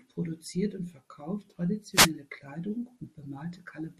produziert und verkauft traditionelle Kleidung und bemalte Kalebassen.